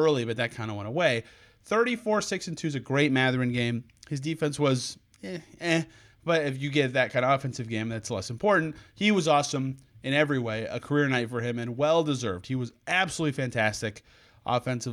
early, but that kind of went away. 34 6 and 2 is a great Mathurin game. His defense was eh, eh, but if you get that kind of offensive game, that's less important. He was awesome in every way, a career night for him, and well deserved. He was absolutely fantastic offensively